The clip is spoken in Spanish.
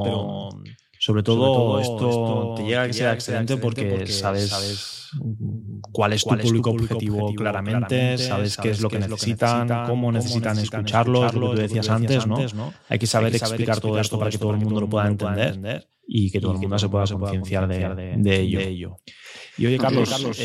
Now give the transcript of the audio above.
pero mm, sobre todo esto te llega a que sea excelente porque sabes mm, cuál es tu público objetivo claramente, sabes qué es lo que necesitan, cómo necesitan escucharlo, es lo que tú decías antes, ¿no? Hay que saber explicar todo esto para que todo el mundo lo pueda entender y que todo el mundo se pueda concienciar de ello. Y oye, Carlos,